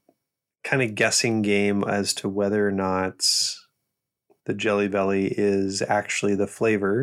kind of guessing game as to whether or not the Jelly Belly is actually the flavor